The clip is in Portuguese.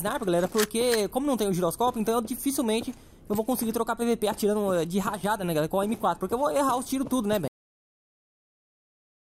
sniper, galera, porque como não tem o giroscópio, então eu dificilmente eu vou conseguir trocar PVP atirando eh, de rajada, né, galera, com a M4. Porque eu vou errar os tiros tudo, né, bem?